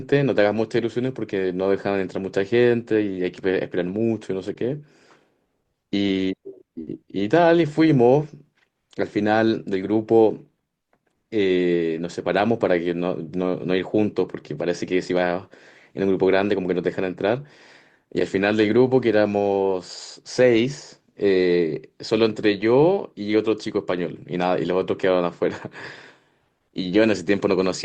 no te hagas muchas ilusiones porque no dejan entrar mucha gente y hay que pe- esperar mucho y no sé qué. Y, y- y tal, y fuimos. Al final del grupo eh, nos separamos para que no, no, no ir juntos porque parece que si vas en un grupo grande como que no te dejan entrar. Y al final del grupo, que éramos seis, eh, solo entre yo y otro chico español y nada, y los otros quedaron afuera. Y yo en ese tiempo no conocía